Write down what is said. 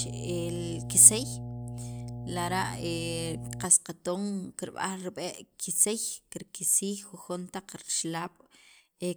el kisey, lara' qas katon kirb'aj rib'e' kisey kirkisij jujon taq rixlab' e